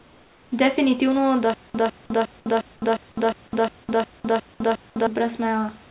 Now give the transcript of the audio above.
Definitivno, da brez meja.